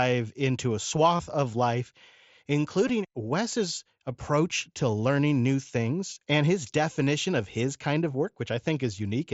dive into a swath of life, including Wes's approach to learning new things and his definition of his kind of work, which I think is unique